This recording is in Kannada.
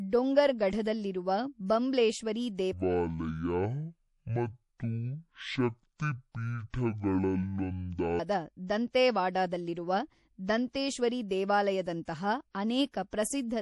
ಡೊಂಗರ್‌ಗಢದಲ್ಲಿರುವ ಬಂಬ್ಲೇಶ್ವರಿ ದೇವಾಲಯ ಮತ್ತು ಶಕ್ತಿ ಪೀಠಗಳಲ್ಲೊಂದಾದ ದಂತೇವಾಡಾದಲ್ಲಿರುವ ದಂತೇಶ್ವರಿ ದೇವಾಲಯದಂತಹ ಅನೇಕ ಪ್ರಸಿದ್ಧ